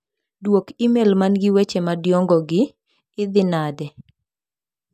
Duok imel man gi weche madiongo gi, idhi nade?